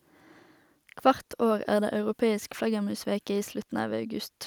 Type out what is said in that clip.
Kvart år er det europeisk flaggermusveke i slutten av august.